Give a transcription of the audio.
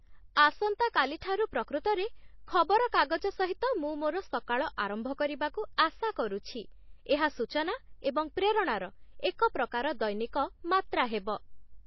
ଆସନ୍ତାକାଲି ଠାରୁ ପ୍ରକୃତରେ ଖବରକାଗଜ ସହିତ ମୁଁ ମୋର ସକାଳ ଆରମ୍ଭ କରିବାକୁ ଆଶା କରୁଛି। ଏହା ସୂଚନା ଏବଂ ପ୍ରେରଣାର ଏକ ପ୍ରକାର ଦୈନିକ ମାତ୍ରା ହେବ।